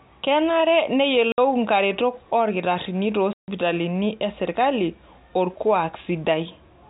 Kenare neyiolou nkaretok oolkitarrini toosipitalini e serkali olkuak sidai.